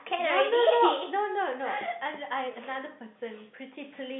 not not not not not not I I another person pretty please